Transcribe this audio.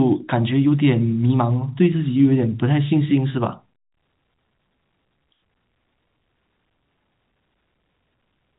感觉有点迷茫，对自己又有点不太信心，是吧？